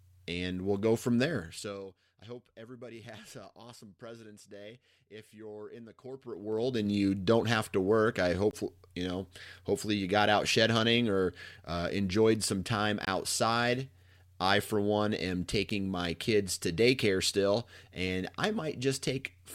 and we'll go from there. So I hope everybody has an awesome President's Day. If you're in the corporate world and you don't have to work, I hope you know. Hopefully, you got out shed hunting or uh, enjoyed some time outside. I, for one, am taking my kids to daycare still, and I might just take